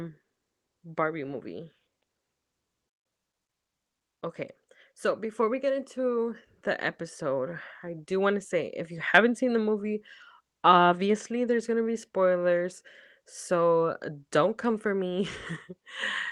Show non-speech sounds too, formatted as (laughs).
barbie movie okay so before we get into the episode i do want to say if you haven't seen the movie obviously there's going to be spoilers so don't come for me (laughs)